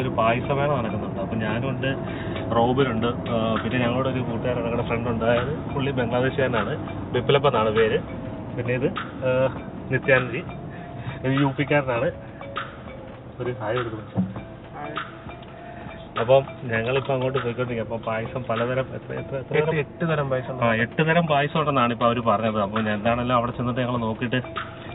ഇന്നൊരു പായസമേള നടക്കുന്നുണ്ട് അപ്പം ഞാനുണ്ട് റോബിനുണ്ട് പിന്നെ ഞങ്ങളുടെ ഒരു കൂട്ടുകാരാണ് ഞങ്ങളുടെ ഉണ്ട് അതായത് പുള്ളി ബംഗ്ലാദേശുകാരനാണ് വിപ്ലപ്പ എന്നാണ് പേര് പിന്നെ ഇത് നിത്യാനജി യു പിക്കാരനാണ് ഒരു ഹായ് കൊടുക്കുന്നത് അപ്പം ഞങ്ങളിപ്പോൾ അങ്ങോട്ട് പോയിക്കൊണ്ടിരിക്കും അപ്പോൾ പായസം പലതരം എത്ര എത്ര എത്ര എട്ട് തരം പായസം ആ എട്ട് തരം പായസം ഉണ്ടെന്നാണ് ഇപ്പോൾ അവർ പറഞ്ഞത് അപ്പോൾ എന്താണല്ലോ അവിടെ ചെന്നിട്ട് ഞങ്ങൾ നോക്കിയിട്ട്